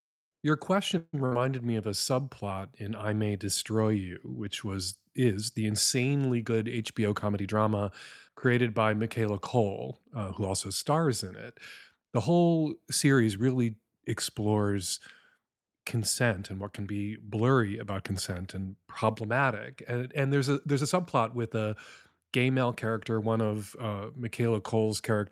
your question reminded me of a subplot in I May Destroy You, which was is the insanely good HBO comedy drama created by Michaela Coel, uh, who also stars in it. The whole series really explores consent and what can be blurry about consent and problematic. And, and there's a there's a subplot with a gay male character, one of uh, Michaela Coel's characters'